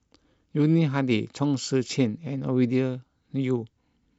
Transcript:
Yuni Hadi Chong Tze Chien and Ovidia Yu